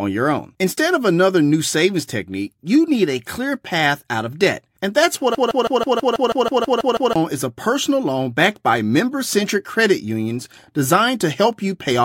on your own. Instead of another new savings technique, you need a clear path out of debt. And that's what loan is a personal loan backed by member centric credit unions designed to help you pay